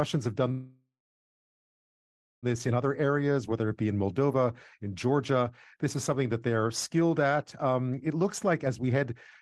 Russians have done this in other areas, whether it be in Moldova, in Georgia. This is something that they're skilled at. Um, it looks like as we head,